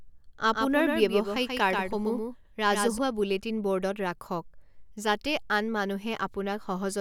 আপোনাৰ ব্যৱসায়িক কাৰ্ডসমূহ ৰাজহুৱা বুলেটিন বৰ্ডত ৰাখক যাতে আন মানুহে আপোনাক সহজতে